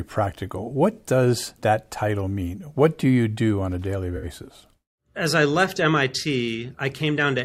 practical. What does that title mean? What do you do on a daily basis? as I left MIT, I came down to